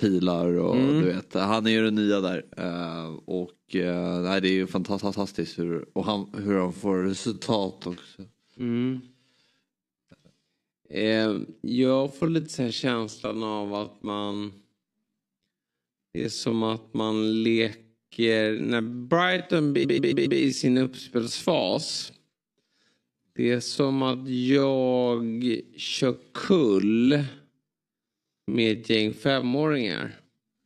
pilar och mm. du vet. Han är ju den nya där. Och nej, det är ju fantastiskt hur, och han, hur han får resultat också. Mm. Jag får lite så här känslan av att man, det är som att man leker, när Brighton i sin uppspelsfas det är som att jag kör kull med ett gäng femåringar.